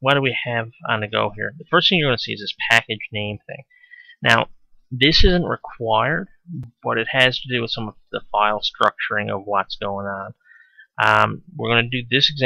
what do we have on the go here, the first thing you're going to see is this package name thing. Now, this isn't required, but it has to do with some of the file structuring of what's going on. Um, we're going to do this